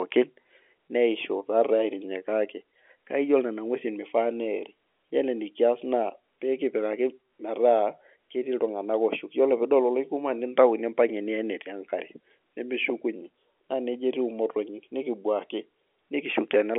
pookin neishu. iyiolo enikias naa pee kinyikaki metaa ketii iltunganak ooshuk. iyiolo pee idol olooikuma nintau nimpang' ie tenkare peeshukuny. naa nejia etiu imotonyik, pee kibuaki